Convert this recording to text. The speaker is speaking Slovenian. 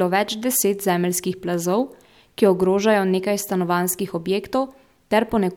več deset zemeljskih plazov, ki ogrožajo nekaj stanovanjskih objektov ter